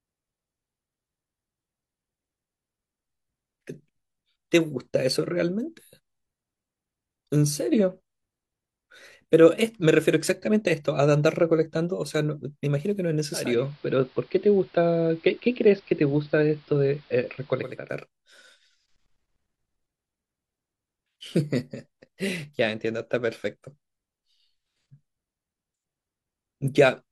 ¿te gusta eso realmente? ¿En serio? Pero es- me refiero exactamente a esto, a andar recolectando. O sea, no- me imagino que no es necesario, pero ¿por qué te gusta? ¿Qué, qué crees que te gusta de esto de eh, recolectar? Ya entiendo, está perfecto. Ya,